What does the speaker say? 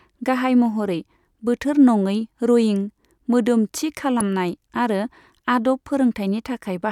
गाहाय महरै बोथोर नङै रयिं, मोदोम थि खालामनाय आरो आदब फोरोंथायनि थाखाय